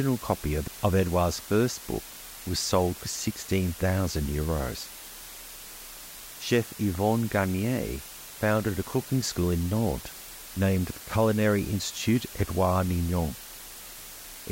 copy of, of Edouard's first book was sold for 16,000 euros. Chef Yvonne Garnier founded a cooking school in Nantes named the Culinary Institute Edouard Nignon.